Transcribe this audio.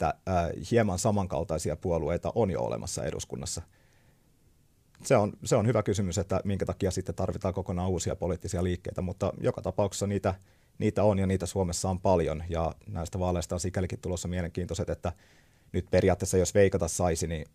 hieman samankaltaisia puolueita on jo olemassa eduskunnassa. Se on, se on hyvä kysymys, että minkä takia sitten tarvitaan kokonaan uusia poliittisia liikkeitä, mutta joka tapauksessa niitä, niitä on ja niitä Suomessa on paljon. Ja näistä vaaleista on sikälikin tulossa mielenkiintoiset, että nyt periaatteessa jos veikata saisi, niin